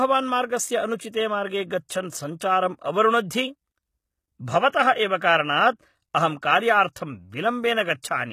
भवान् मार्गस्य अनुचिते मार्गे गच्छन् सञ्चारं अवरुणद्धि? भवतः एव कारणात् अहं कार्यार्थम् विलम्बेन गच्छानि।